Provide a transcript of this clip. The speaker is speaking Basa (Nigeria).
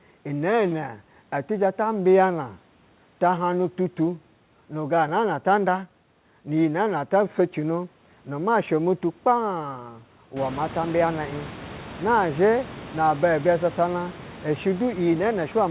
inɛɛ nɛ ati zhɛ ta mbiyana ta hanu tutu, nu gana na tanda, iyi nɛɛnɛ to socino nu masha mu tu kpaaɧ, uwɛ ma ta mbiyana ɛɧ. Nazhɛ nub a bɛ susana ishɛ du iyi shɛ